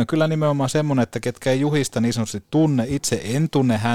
on kyllä nimenomaan semmoinen, että ketkä ei Juhista niin sanotusti tunne, itse en tunne häntä,